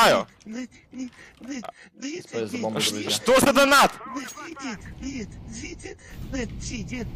Что за донат?